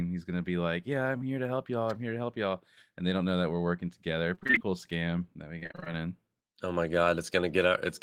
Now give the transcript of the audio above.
he's gonna be like yeah i'm here to help y'all i'm here to help y'all and they don't know that we're working together pretty cool scam that we got running oh my god it's gonna get uh, it's